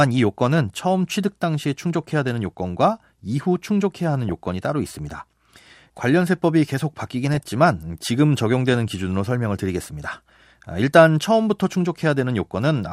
이 요건은 처음 취득 당시에 충족해야 되는 요건과 이후 충족해야 하는 요건이 따로 있습니다. 관련 세법이 계속 바뀌긴 했지만 지금 적용되는 기준으로 설명을 드리겠습니다. 아, 일단 처음부터 충족해야 되는 요건은